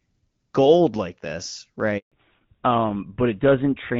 gold like this, right? um, but it doesn't